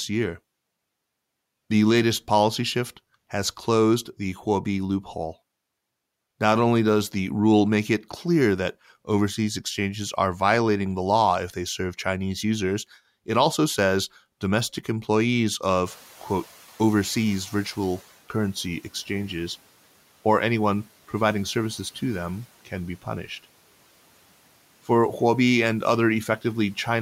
year. The latest policy shift has closed the Huobi loophole. Not only does the rule make it clear that overseas exchanges are violating the law if they serve Chinese users it also says domestic employees of, quote, overseas virtual currency exchanges or anyone providing services to them can be punished. For Huobi and other effectively China